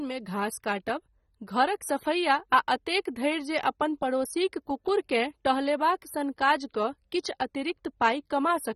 घास काटब, घरक सफैआ आ एतेक धरि जे अपन पड़ोसीक कुकुरकेँ टहलयबाक सन काज कऽ किछु अतिरिक्त पाइ कमा